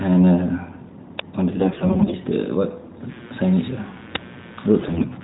and uh on the left some more is the what signage ah road sign